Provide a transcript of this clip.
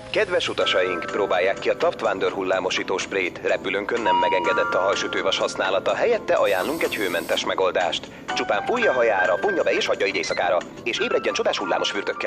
Kedves utasaink, próbálják ki a Tapt Wander hullámosító sprayt. Repülőnkön nem megengedett a hajsütővas használata, helyette ajánlunk egy hőmentes megoldást. Csupán fújja hajára, vonja be és hagyja így éjszakára. És ébredjen csodás hullámos fürtökkel.